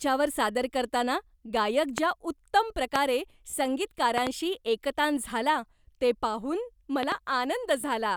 सादर करताना गायक ज्या उत्तम प्रकारे संगीतकारांशी एकतान झाला, ते पाहून मला आनंद झाला.